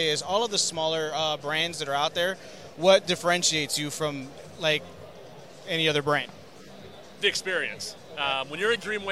is all of the smaller uh, brands that are out there. What differentiates you from like any other brand? The experience. Um, when you're at Dreamwave